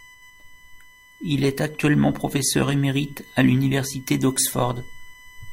Il est actuellement professeur émérite à l'Université d'Oxford.